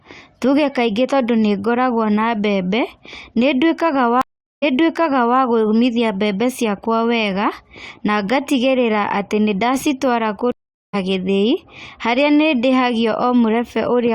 tuge kaingĩ tondũ nĩ ngoragwo na mbembe. Nĩ nduĩkaga wa gũũmithia mbembe ciakwa wega, na ngatigĩrĩra atĩ nĩ ndacitwara kũndũ gĩthĩi. Harĩa nĩ ndĩhagio o mũrebe ũrĩa